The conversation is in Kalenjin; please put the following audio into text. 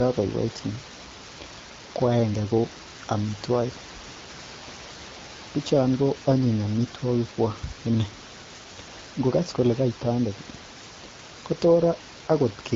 choboiboenjini ko agenge ko amitwogik Bichon ko onyin amitwogik kwak inei ngokas kole kait tondet ih kotor akot